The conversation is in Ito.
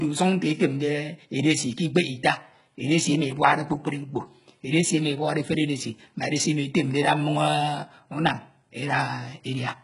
edi usuñ nte etemde edesi k ikphe ita, edesi emi ebuakde kpukpru mkpo, edesi emi ebọkde efere edesi ma edesi emi etemde eda mmoñ unam eda edia